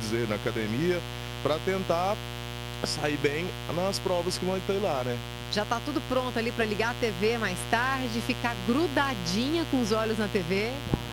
dizer, na academia, para tentar sair bem nas provas que vão ter lá, né? Já está tudo pronto ali para ligar a TV mais tarde, ficar grudadinha com os olhos na TV? Grudado,